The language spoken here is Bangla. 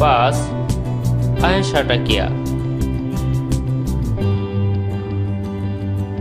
পাঁচ আয়েশা টাকিয়া